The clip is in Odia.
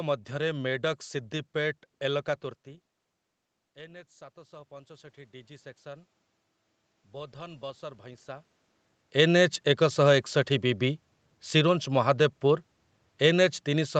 ମଧ୍ୟରେ 'ମେଡକ୍ ସିଦ୍ଦିପେଟ୍ ଏଲକାତୁର୍ତୀ', ଏନ୍‌.ଏଚ୍‌. ସାତ ଶହ ପଞ୍ଚଷଠି DG. Section, 'Bodhan Basar Bhainsa', NH. ଏକ ଶହ ଏକଷଠି ବି.ବି., 'ସିରୋଞ୍ଚ୍ ମହାଦେବପୁର୍', ଏନ୍‌.ଏଚ୍‌. ତିନିଶହ